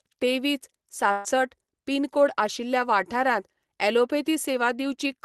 तेवीस सातसठ पिनकोड आशिल्ल्या वाठारांत, ॲलोपथी सेवा दिवपी